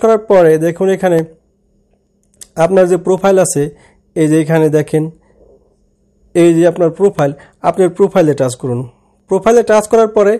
করার পরে দেখুন এখানে আপনার যে প্রোফাইল আছে এই যে এখানে দেখেন এই যে আপনার প্রোফাইল আপনার প্রোফাইলে টাচ করুন প্রোফাইলে টাচ করার পরে